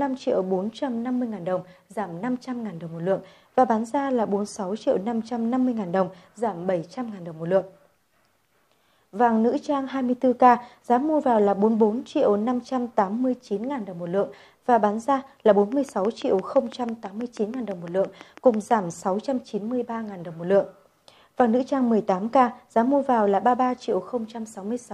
triệu 450 ngàn đồng, giảm 500 ngàn đồng một lượng và bán ra là 46 triệu 550 ngàn đồng, giảm 700 ngàn đồng một lượng. Vàng nữ trang 24K giá mua vào là 44 triệu 589 ngàn đồng một lượng và bán ra là 46 triệu 089 ngàn đồng một lượng, cùng giảm 693 ngàn đồng một lượng. Vàng nữ trang 18K giá mua vào là 33 triệu 066